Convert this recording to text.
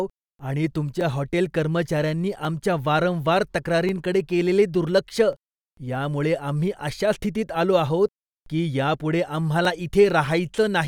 आणि तुमच्या हॉटेलच्या कर्मचार्यांनी आमच्या वारंवार तक्रारींकडे केलेले दुर्लक्ष यामुळे आम्ही अशा स्थितीत आलो आहोत की यापुढे आम्हाला इथे राहायचं